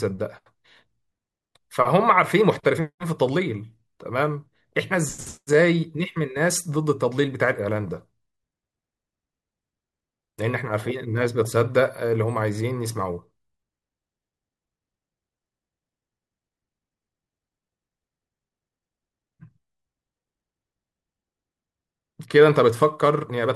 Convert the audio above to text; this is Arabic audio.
تصدقها فهم عارفين محترفين في التضليل تمام احنا ازاي نحمي الناس ضد التضليل بتاع الاعلان ده لان احنا عارفين الناس بتصدق اللي هم عايزين يسمعوه كده انت بتفكر نيابة